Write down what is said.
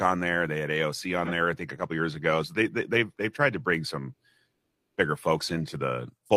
on there, they had AOC on there, I think a couple years ago. So they, they have they've, they've tried to bring some bigger folks into the